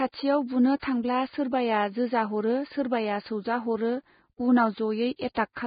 खाथियाव बुनो थांब्ला सोरबाया जोजा हरो सोरबाया सौजा हरो उनाव जयै एताक